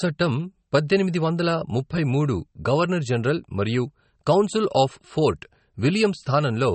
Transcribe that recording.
చట్టం పద్దెనిమిది వందల ముప్పై మూడు గవర్నర్ జనరల్ మరియు కౌన్సిల్ ఆఫ్ ఫోర్ట్ విలియం స్థానంలో